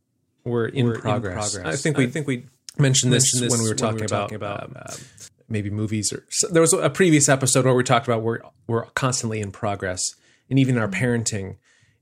we're in progress. I think we mentioned this when we were talking about um, maybe movies or so there was a previous episode where we talked about we're we're constantly in progress and even our mm-hmm. parenting